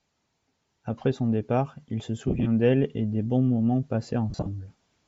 Après son départ, il se souvient d'elle et des bons moments passés ensemble.